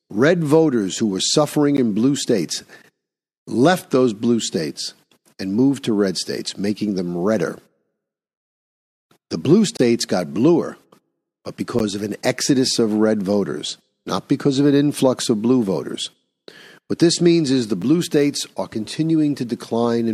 Red voters who were suffering in blue states left those blue states and moved to red states, making them redder. The blue states got bluer, but because of an exodus of red voters not because of an influx of blue voters. What this means is the blue states are continuing to decline in